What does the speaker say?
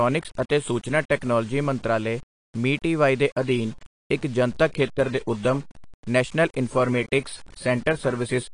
ਅਤੇ ਸੂਚਨਾ ਟੈਕਨੋਲੋਜੀ ਮੰਤਰਾਲੇ ਮੀਟੀਵਾਈ ਦੇ ਅਧੀਨ ਇੱਕ ਜਨਤਕ ਖੇਤਰ ਦੇ ਉੱਦਮ, ਨੈਸ਼ਨਲ ਇੰਫੋਰਮੈਟਿਕ੍ਸ ਸੈਂਟਰ ਸਰਵਿਸਜ਼